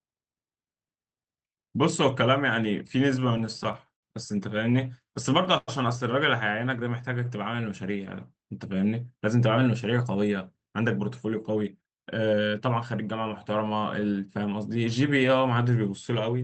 بص هو الكلام يعني في نسبه من الصح بس انت فاهمني بس برضه عشان اصل الراجل اللي هيعينك ده محتاجك تبقى عامل مشاريع انت فاهمني لازم تبقى عامل مشاريع قويه عندك بورتفوليو قوي آه طبعا خريج جامعه محترمه ال- فاهم قصدي الجي بي اه ما حدش بيبص له قوي